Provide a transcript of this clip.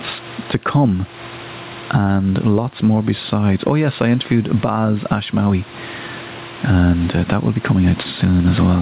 that's to come, and lots more besides. Oh yes, I interviewed Baz Ashmawi, and uh, that will be coming out soon as well.